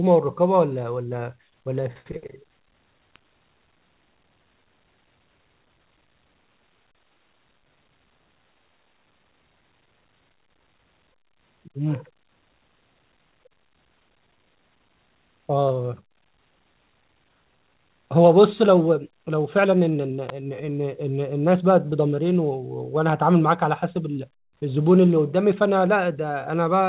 والرقابه ولا ولا ولا في إيه؟ مم. اه هو بص لو لو فعلا ان ان ان ان, إن الناس بقت بضميرين و... وانا هتعامل معاك على حسب ال- الزبون اللي قدامي فانا لا ده انا بقى